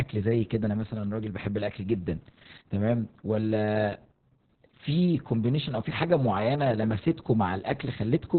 الاكل زي كده انا مثلا راجل بحب الاكل جدا تمام ولا في كومبينيشن او في حاجه معينه لمستكم مع الاكل خلتكم